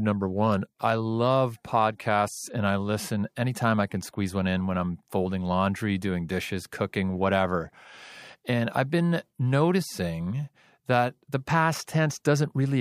number one, I love podcasts and I listen anytime I can squeeze one in when I'm folding laundry, doing dishes, cooking, whatever. And I've been noticing that the past tense doesn't really